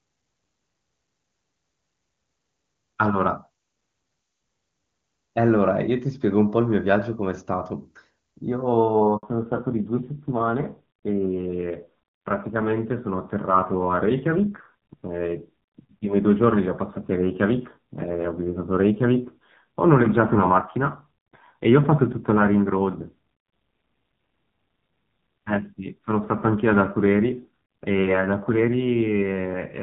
Allora, E Allora, io ti spiego un po' il mio viaggio com'è stato. Io sono stato lì due settimane e praticamente sono atterrato a Reykjavik. Eh, I primi due giorni li ho passati a Reykjavik, eh, ho visitato Reykjavik, ho noleggiato una macchina e io ho fatto tutta la Ring Road. Eh sì, sono stato anch'io ad Akureyri e ad Akureyri eh, è